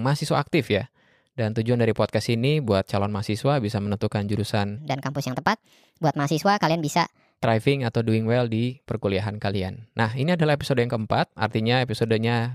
mahasiswa aktif ya. Dan tujuan dari podcast ini buat calon mahasiswa bisa menentukan jurusan dan kampus yang tepat. Buat mahasiswa kalian bisa thriving atau doing well di perkuliahan kalian. Nah, ini adalah episode yang keempat, artinya episodenya